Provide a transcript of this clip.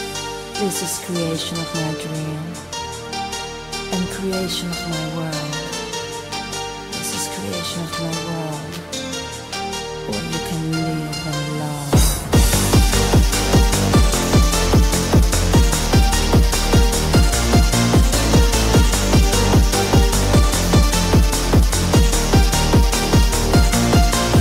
This is creation of my dream and creation of my world. This is creation of my world where you can live and love.